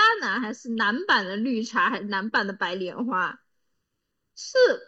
男，还是男版的绿茶，还是男版的白莲花？是，